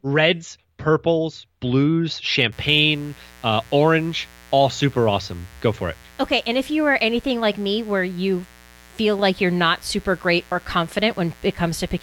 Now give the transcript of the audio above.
reds, purples, blues, champagne, uh, orange, all super awesome. Go for it. Okay, and if you are anything like me, where you feel like you're not super great or confident when it comes to picking